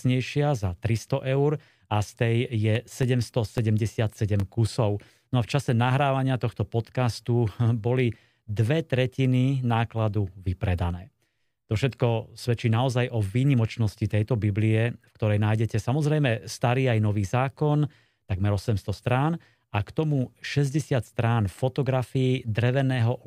lacnejšia za 300 eur a z tej je 777 kusov. No a v čase nahrávania tohto podcastu boli dve tretiny nákladu vypredané. To všetko svedčí naozaj o výnimočnosti tejto Biblie, v ktorej nájdete samozrejme starý aj nový zákon, takmer 800 strán, a k tomu 60 strán fotografií dreveného